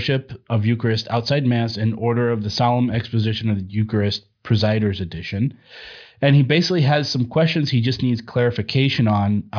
Worship of Eucharist Outside Mass, and Order of the Solemn Exposition of the Eucharist Presider's Edition. And he basically has some questions he just needs clarification on